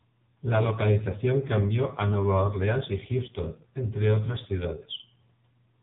La localización cambió a Nueva Orleans y Houston, entre otras ciudades.